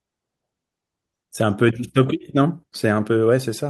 C'est un peu dystopique, non? C'est un peu ouais, c'est ça,